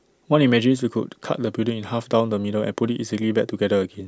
one imagines you could cut the building in half down the middle and put IT easily back together again